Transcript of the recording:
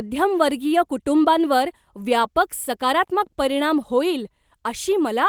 मध्यमवर्गीय कुटुंबांवर व्यापक सकारात्मक परिणाम होईल अशी मला